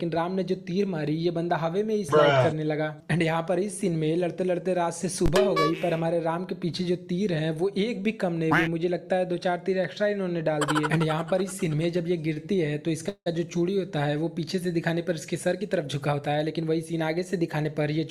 राम ने जो तीर मारी ये बंदा हवे में ही स्लाइड करने लगा एंड यहाँ पर इस सीन में लड़ते लड़ते रात से सुबह हो गई पर हमारे राम के पीछे जो तीर है वो एक भी कम नहीं हुई मुझे लगता है दो चार तीर एक्स्ट्रा इन्होंने डाल दिए एंड यहाँ पर इस सीन में जब ये गिरती है तो इसका जो चूड़ी होता है वो पीछे से दिखाने पर इसके सर की तरफ झुका होता है लेकिन वही सीन आगे से दिखाने पर यह